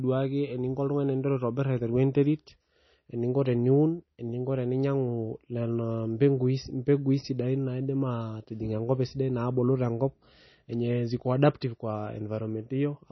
aiteru oltung'ani aitobir enterit eninko teniun eninko teninyiangu mbegui naidim atubulu tenkop enye ziko adaptive kwa environment